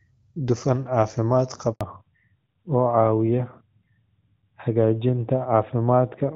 dufan caafimaad qaba oo caawiya hagaajinta caafimaadka